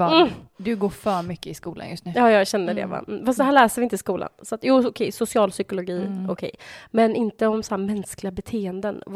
vad? Mm. Du går för mycket i skolan just nu. Ja, jag känner det. Mm. Va? Mm. Fast så här läser vi inte i skolan. Så att, jo, okej, okay, psykologi. mm. okej. Okay. Men inte om så här mänskliga beteenden, vad